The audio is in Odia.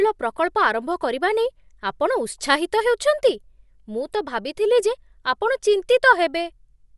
ପ୍ରକଳ୍ପ ଆରମ୍ଭ କରିବା ନେଇ ଆପଣ ଉତ୍ସାହିତ ହେଉଛନ୍ତି? ମୁଁ ତ ଭାବିଥିଲି ଯେ ଆପଣ ଚିନ୍ତିତ ହେବେ!